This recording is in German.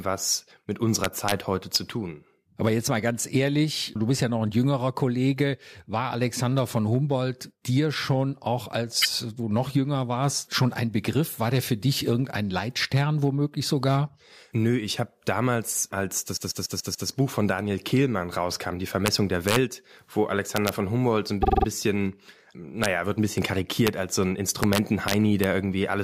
was mit unserer Zeit heute zu tun. Aber jetzt mal ganz ehrlich, du bist ja noch ein jüngerer Kollege. War Alexander von Humboldt dir schon, auch als du noch jünger warst, schon ein Begriff? War der für dich irgendein Leitstern womöglich sogar? Nö, ich habe damals, als das Buch von Daniel Kehlmann rauskam, Die Vermessung der Welt, wo Alexander von Humboldt so ein bisschen naja, wird ein bisschen karikiert als so ein instrumenten der irgendwie alles